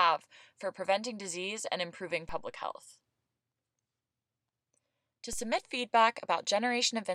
have for preventing disease and improving public health. To submit feedback about Generation